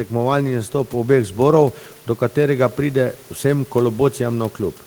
tekmovalni nastop obeh zborov, do katerega pride vsem kolobocijam navkljub.